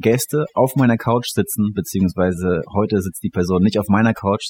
Gäste auf meiner Couch sitzen, beziehungsweise heute sitzt die Person nicht auf meiner Couch,